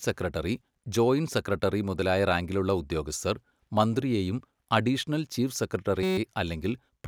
secretary, joint secretary മുതലായ റാങ്കിലുള്ള ഉദ്യോഗസ്ഥർ മന്ത്രിയെയും അഡീഷണൽ ചീഫ് സെക്രട്ടറി അല്ലെങ്കിൽ